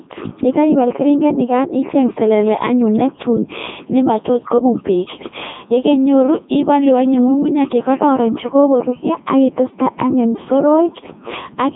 icheng selele netui nemachute peek akipalu anyun nyukunyek chekoron chekokoruryo akiteste soroek icheng sokek